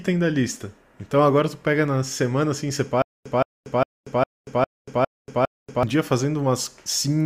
item da lista. Então agora tu pega na semana, assim, separa, um dia fazendo umas 5